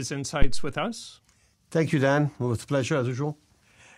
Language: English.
his insights with us. Thank you, Dan. Well, it's a pleasure, as usual.